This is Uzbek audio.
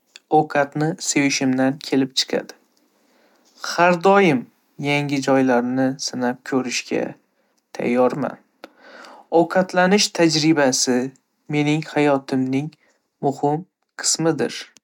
ovqatni sevishimdan kelib chiqadi. Har doim yangi joylarni sinab ko'rishga tayyorman. Ovqatlanish tajribasi mening hayotimning muhim qismidir.